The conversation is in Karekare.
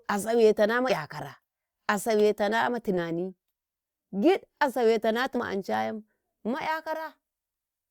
asawetana ma'yakara, asawetana ma tinani gid asawetanatin ma anca'yan mayakara